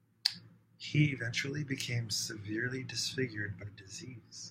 He eventually became severely disfigured the disease.